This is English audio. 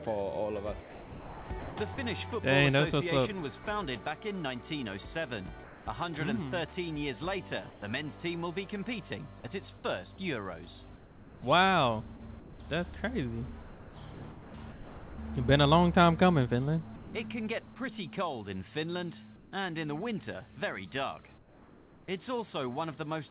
for all of us. The Finnish Football Dang, Association was founded back in 1907. 113 mm. years later, the men's team will be competing at its first Euros. Wow, that's crazy. It's been a long time coming, Finland. It can get pretty cold in Finland, and in the winter, very dark. It's also one of the most